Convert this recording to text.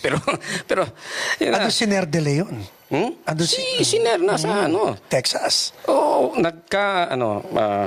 pero, pero, yun na. Ano sinerdele yun? Hmm? Ano si, si Siner, nasa mm, ano? Texas. Oo, nagka, ano, uh,